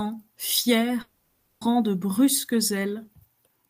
fier, ouvrant de brusques ailes ;